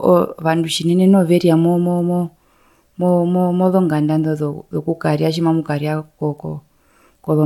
ovandu tjinene noho veria mo mo mo mo mozonganda indo zokukaria tjimamukaria